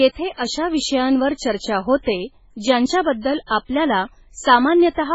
येथे अशा विषयांवर चर्चा होते ज्यांच्याबद्दल आपल्याला सामान्यतः